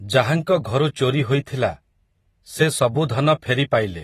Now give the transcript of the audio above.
ଯାହାଙ୍କ ଘରୁ ଚୋରି ହୋଇଥିଲା, ସେ ସବୁ ଧନ ଫେରିପାଇଲେ ।